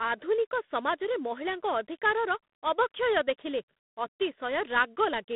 ଆଧୁନିକ ସମାଜରେ ମହିଳାଙ୍କ ଅଧିକାରର ଅବକ୍ଷୟ ଦେଖିଲେ ଅତିଶୟ ରାଗ ଲାଗେ।